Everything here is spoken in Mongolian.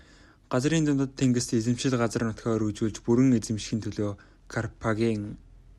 Газрын дундад тэнгист эзэмшил газар нутгаа өргөжүүлж бүрэн эзэмшихийн төлөө Карфаген.